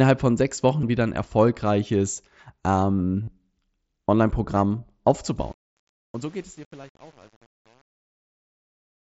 innerhalb von sechs Wochen wieder ein erfolgreiches ähm, Online-Programm aufzubauen. Und so geht es dir vielleicht auch. Also das bedeutet, wenn du mal überlegst, wo stehen